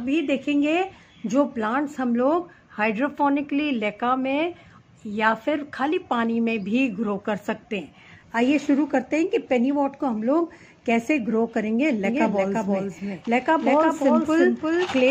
भी देखेंगे जो प्लांट्स हम लोग हाइड्रोफोनिकली लेका में या फिर खाली पानी में भी ग्रो कर सकते हैं आइए शुरू करते हैं कि पेनी वॉट को हम लोग कैसे ग्रो करेंगे लेका बॉल्स में लेका बॉल सिंपल क्ले